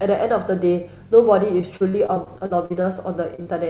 at the end of the day nobody is truly a anonymous on the internet